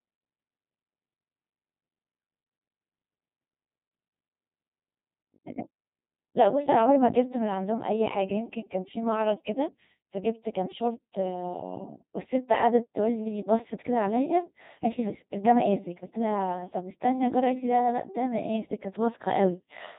لا بص انا عمري ما جبت من عندهم اي حاجه يمكن كان في معرض كده فجبت كان شورت آه، والست قعدت تقول لي بصت كده عليا قالت لي "بس- ده مقاسك قلت لها طب استني اجرب قالت لي لا لا لا ده مقاسك كانت واثقه قوي